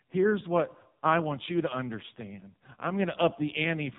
Here's what I want you to understand. I'm going to up the ante from